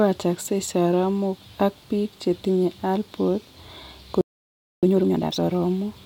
kobachaksei soromok ak bik chetinye alport konyoru miondab soromok